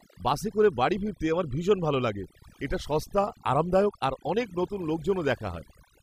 বাসে করে বাড়ি ফিরতে আমার ভীষণ ভালো লাগে। এটা সস্তা, আরামদায়ক আর অনেক নতুন লোকজনও দেখা হয়।